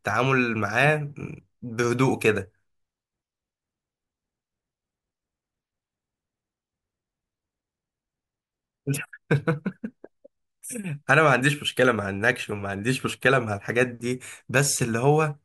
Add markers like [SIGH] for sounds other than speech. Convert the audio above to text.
التعامل معاه بهدوء كده [LAUGHS] انا ما عنديش مشكله مع النكش وما عنديش مشكله مع الحاجات دي بس اللي هو